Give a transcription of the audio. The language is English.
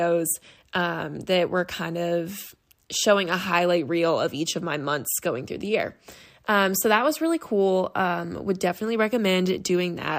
videos um, that were kind of showing a highlight reel of each of my months going through the year. Um, so that was really cool. Um, would definitely recommend doing that